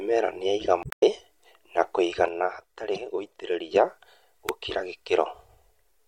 mĩmera nĩ yagĩa ma kũigana hatarĩ gũitĩrĩria gũkĩra gĩkĩro.